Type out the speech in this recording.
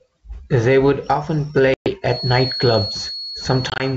They would often play at night clubs, sometimes